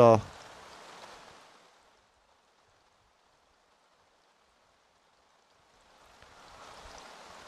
oder...